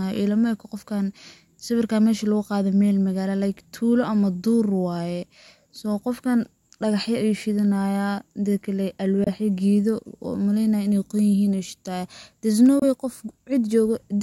ilamaeko gofkan , siwirkan meshi laguqade mel magala like tulaa ama duur wayee, so gofkan dagaxya ayu shidanaya , midakale alwaxya , gedoo aad uegyixin ayay shitan, theirs no way gof ciid jogoo